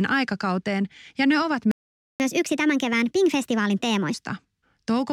aikakauteen ja ne ovat myös yksi tämän kevään Ping-festivaalin teemoista. Toukokuun